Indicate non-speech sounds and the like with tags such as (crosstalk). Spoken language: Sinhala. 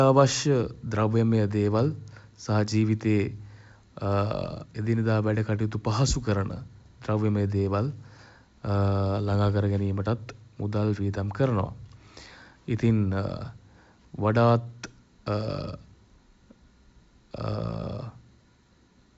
අත්‍යාවශ්‍ය (hesitation) ද්‍රව්‍යමය දේවල් (hesitation) සහ ජීවිතේ (hesitation) එදිනෙදා වැඩ කටයුතු පහසු කරන (hesitation) ද්‍රව්‍යමය දේවල් (hesitation) ලඟා කර ගැනීමටත් (hesitation) මුදල් වියදම් කරනවා. ඉතින් (hesitation) වඩාත් (hesitation)